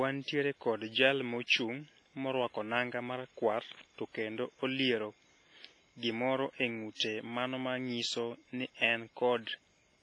wantiere kod jal mochung' morwako nanga marakwa, to kendo oliero gimoro e ng'ute. Mano ma ng'iso ni en kod,